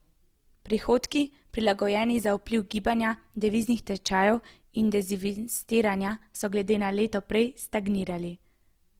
Prihodki, prilagojeni za vpliv gibanja deviznih tečajev in dezinvestiranja, so glede na leto prej stagnirali.